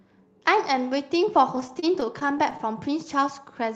I am waiting for Hosteen to come back from Prince Charles